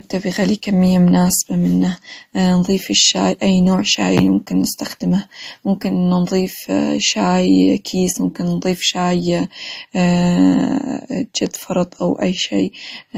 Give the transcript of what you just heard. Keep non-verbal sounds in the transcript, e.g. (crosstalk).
نبدأ بغلي كمية مناسبة منه، نظيف الشاي أي نوع شاي ممكن نستخدمه، ممكن إنه نظيف (hesitation) شاي كيس، ممكن نضيف شاي (hesitation) جد فرط، أو أي شي،